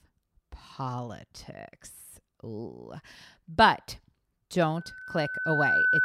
politics. Ooh. But don't click away. It's